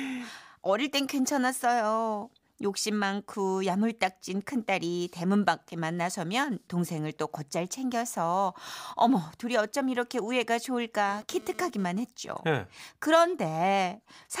어릴 땐 괜찮았어요. 욕심 많고 야물딱진 큰딸이 대문 밖에만 나서면 동생을 또 곧잘 챙겨서 어머 둘이 어쩜 이렇게 우애가 좋을까 기특하기만 했죠. 네. 그런데